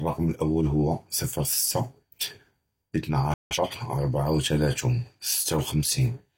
רוֹטִינִי הַחָאס בְּחַלִי בְּחָאל אִי וַחְד, עָדָה כּנְפִיק עַל